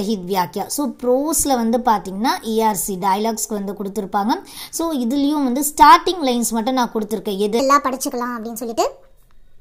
சஹித் வியாக்கியா so ப்ரோஸில் வந்து பார்த்திங்கன்னா ERC e டைலாக்ஸ்க்கு வந்து கொடுத்துருப்பாங்க ஸோ இதுலேயும் வந்து ஸ்டார்டிங் லைன்ஸ் மட்டும் நான் கொடுத்துருக்கேன் எதெல்லாம் படிச்சுக்கலாம் அப்படின்னு சொல்லிட்டு